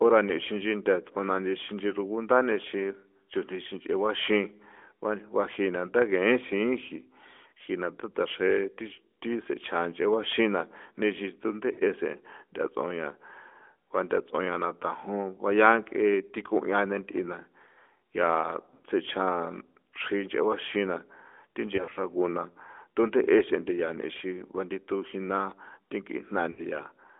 tsuen xinchi ruguntha ne sen chujni nchetehua sen baji na ntha se jina tha dasen thi secha yu ya xina ixin tsunthesen nthagua ñao juantha xañao yo baya ke thi ko ya tsechjan nchrin nch'gua xina thin ya xraguna thunde' ese ndiya n'exiguan ndithu jina thing'i jna nthiya